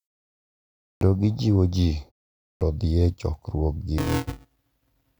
Kendo gijiwo ji odhi e chokruogegi.